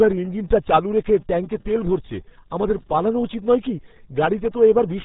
ইঞ্জিনটা চালু রেখে ট্যাঙ্কে তেল ভরছে! আমাদের পালানো উচিত নয় কি? গাড়িতে তো এবার